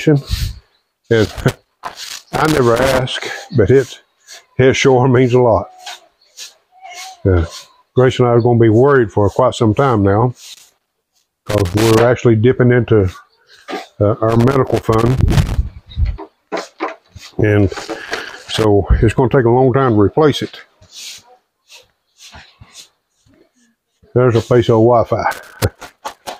and I never ask, but it it sure means a lot. Uh, Grace and I are going to be worried for quite some time now because we're actually dipping into uh, our medical fund. And so it's going to take a long time to replace it. There's a place of Wi-Fi.